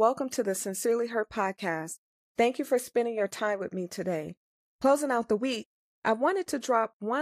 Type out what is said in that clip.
welcome to the Sincerely Her podcast. Thank you for spending your time with me today. Closing out the week, I wanted to drop one